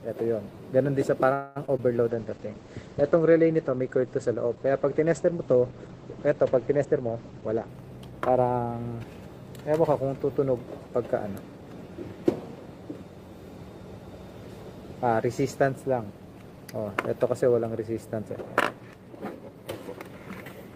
ito yon ganun din sa parang overload ang dating etong relay nito may coil to sa loob kaya pag tinester mo to eto pag tinester mo wala parang ewan ka kung tutunog pagka ano ah resistance lang oh eto kasi walang resistance eh.